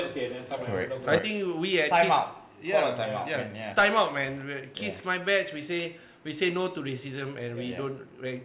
okay, then correct. correct. I think we at time kiss. Out. Yeah, time yeah, out. Yeah, man, yeah. Time out, man. Kiss yeah. my badge. We say. we say no to racism and we yeah. don't